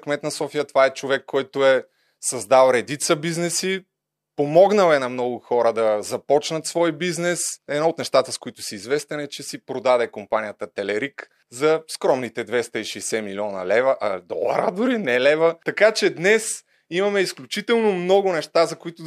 кмет на София, това е човек, който е създал редица бизнеси, Помогнал е на много хора да започнат свой бизнес. Едно от нещата, с които си известен е, че си продаде компанията Телерик за скромните 260 милиона лева, а, долара дори, не лева. Така че днес имаме изключително много неща, за които